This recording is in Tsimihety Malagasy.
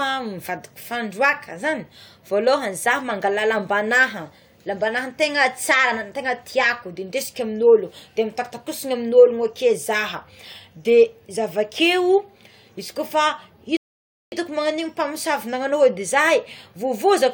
nivadika fandroàka zany volohagny za mangala lamba anaha lamba anaha tegna tsara tegna tiako de ndesiko amign'olo de mitakotakosina amign'olo ake za de za avakeo itako fa magnagn'io mpamosavy nanao ody za vovozako